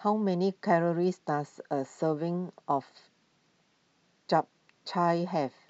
how many calories does a serving of Japchae have